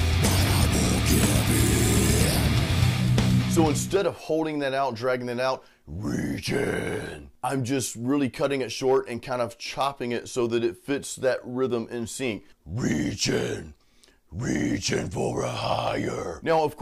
So instead of holding that out, dragging that out, reach in. I'm just really cutting it short and kind of chopping it so that it fits that rhythm in sync. Reach in in for a higher. Now, of